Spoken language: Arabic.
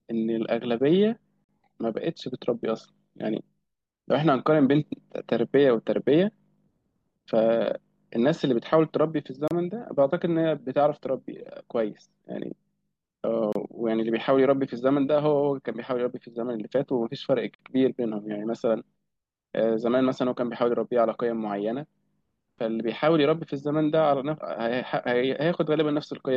ان الاغلبيه ما بقتش بتربي اصلا يعني لو احنا هنقارن بين تربيه وتربيه فالناس اللي بتحاول تربي في الزمن ده بعتقد ان هي بتعرف تربي كويس يعني آه، ويعني اللي بيحاول يربي في الزمن ده هو هو كان بيحاول يربي في الزمن اللي فات ومفيش فرق كبير بينهم يعني مثلا آه، زمان مثلا هو كان بيحاول يربيه على قيم معينه فاللي بيحاول يربي في الزمان ده على نف... هيح- هي... هياخد غالبا نفس القيم